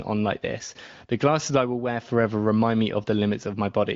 on like this. The glasses I will wear forever remind me of the limits of my body.